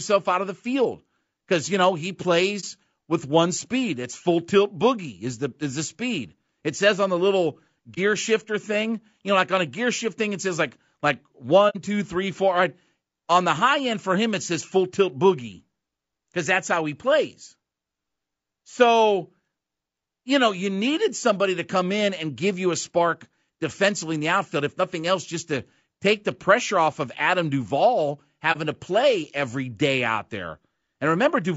himself out of the field. Because, you know, he plays with one speed. It's full tilt boogie is the is the speed. It says on the little gear shifter thing, you know, like on a gear shift thing, it says like like one, two, three, four. Right? On the high end for him, it says full tilt boogie. Because that's how he plays. So, you know, you needed somebody to come in and give you a spark defensively in the outfield, if nothing else, just to take the pressure off of Adam Duvall having to play every day out there. And remember,